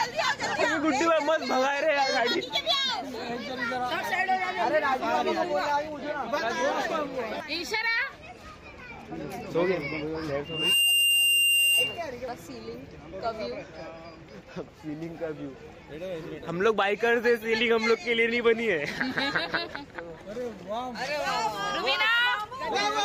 गया गुड्डू भाई मत भगा रहे यार गाड़ी अरे इशारा सो गए सीलिंग का व्यू हम लोग बाइकर से सीलिंग हम लोग के लिए नहीं बनी है